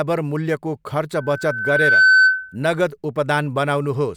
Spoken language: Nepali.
बराबर मूल्यको खर्च बचत गरेर नगद उपदान बनाउनुहोस्।